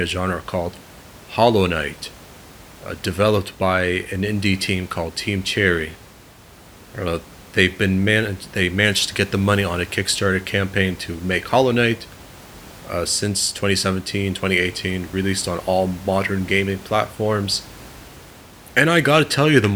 genre called Hollow Knight, uh, developed by an indie team called Team Cherry. Uh, they've been man- they managed to get the money on a Kickstarter campaign to make Hollow Knight uh, since 2017, 2018, released on all modern gaming platforms. And I gotta tell you, the